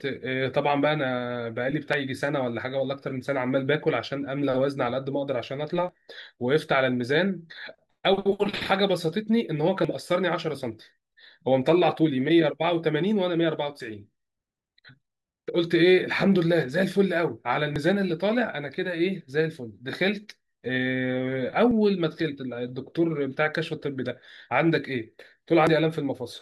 إيه، طبعا بقى انا بقالي بتاعي يجي سنه ولا حاجه ولا اكتر من سنه عمال باكل عشان املى وزن على قد ما اقدر عشان اطلع وقفت على الميزان اول حاجه بسطتني ان هو كان مقصرني 10 سم هو مطلع طولي 184 وانا 194 قلت ايه الحمد لله زي الفل قوي على الميزان اللي طالع انا كده ايه زي الفل دخلت آه، اول ما دخلت الدكتور بتاع الكشف الطبي ده عندك ايه قلت له عندي الام في المفاصل